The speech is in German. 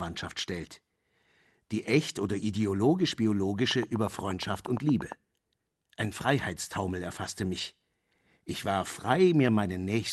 stellt. Die echt- oder ideologisch-biologische über Freundschaft und Liebe. Ein Freiheitstaumel erfasste mich. Ich war frei, mir meinen Nächsten